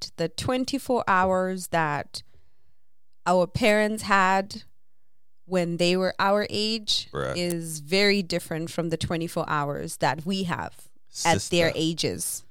the 24 hours that our parents had when they were our age Bruh. is very different from the 24 hours that we have sister. at their ages.